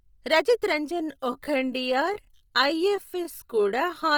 Rajith Ranjan Okhandiar, IFS కూడా